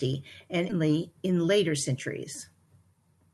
and intermittently in later centuries.